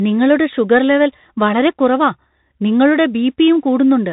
നിങ്ങളുടെ sugar level വളരെ കുറവാ, നിങ്ങളുടെ ബി. പി. യും കൂടുന്നുണ്ട്